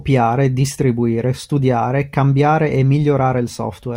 copiare, distribuire, studiare, cambiare e migliorare il software.